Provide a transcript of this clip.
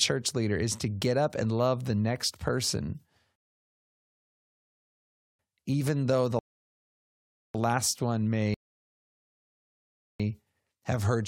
church leader is to get up and love the next person, even though the last one may have hurt